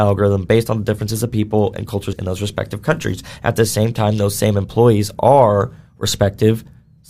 algorithm based on the differences of people and cultures in those respective countries. At the same time, those same employees are respective